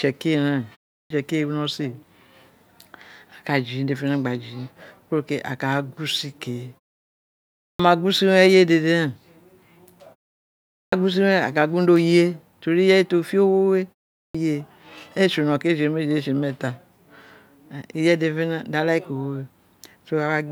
tsekiri ren itsekiri ren wino se, aghan ku jinghin dede fenefene gba jinghiri kuro ke a ka ra gun usin ke ama gun usin we eye dede ren gun si we aka gun do ye ken ireye ti o fe owo we ye ee tse unokan ee tse mefi ee tre meeta ireye dede fenefene da like owo we so awa gbe